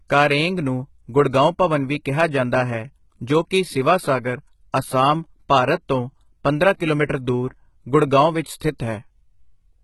ਕਾਰੇਂਗ ਨੂੰ ਗੁੜਗਾਓਂ ਭਵਨ ਵੀ ਕਿਹਾ ਜਾਂਦਾ ਹੈ, ਜੋ ਕਿ ਸਿਵਾ-ਸਾਗਰ, ਅਸਾਮ, ਭਾਰਤ ਤੋਂ ਪੰਦਰਾਂ ਕਿਲੋਮੀਟਰ ਦੂਰ ਗੁੜਗਾਂਵ ਵਿੱਚ ਸਥਿਤ ਹੈ।